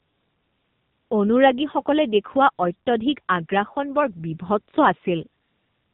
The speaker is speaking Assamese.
অনুৰাগীসকলে দেখুওৱা অত্যধিক আগ্ৰাসন বৰ বীভৎস আছিল